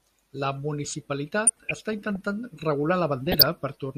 La municipalitat està intentant regular la bandera per